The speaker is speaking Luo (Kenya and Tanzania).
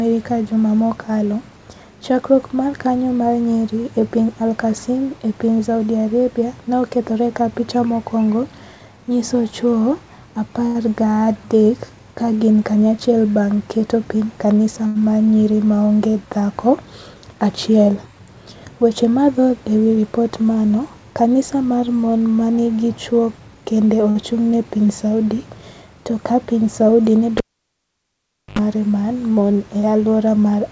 Amerka Juma mokalo, chakruok mar kanyo mar nyiri e piny al-Qassim e piny Saudi Arabia ne okethore ka picha mokwongo nyiso chwo 13 ka gin kanyachiel bang’ keto piny kanisa mar nyiri maonge dhako achiel Weche mathoth ewi ripot Mano Kanisa mar mon manigi chwo kende ochung'ne piny Saudi To ka piny Saudi nedwaro mare mar mon e alwora mar